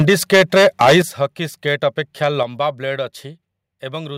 skate ରେ ice hockey skate ଅପେକ୍ଷା ଲମ୍ବା ବ୍ଲେଡ୍ ଅଛି ଏବଂ